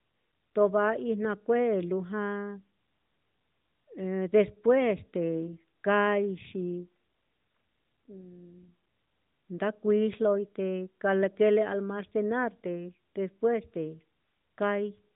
tova'ai na kue lujua despues te kaai xi nda kuijloi te ka kile almacenar, te despues te kaai.